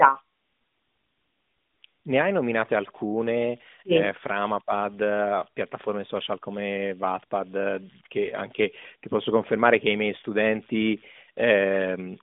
Ne hai nominate alcune, sì. eh, Framapad, piattaforme social come Vatpad, che anche ti posso confermare che i miei studenti eh,